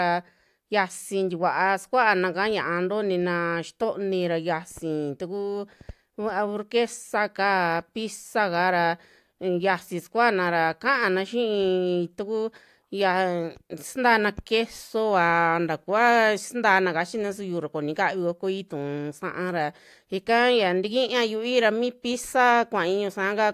ra xiasi tinkuaa sukuanaka ñia'a toonina xitoni ra, xiasi takuu a- hamburguesa kaa, pizza kara xiasii sikuana ra ka'ana xii taku ñiaa satanna quesova takua sitana kachina suyu ra koonikavi kuakuai tu'un sa'a ra, ika yaa tikia xiui ra mi pizza kuai ñu'u sa'aka,